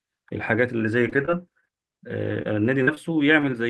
الحاجات اللي زي كده آه، النادي نفسه يعمل